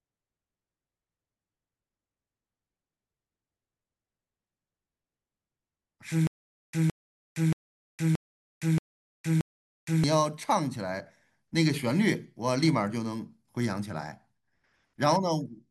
是是要唱起来那个旋律，我立马儿就能回想起来。然后呢，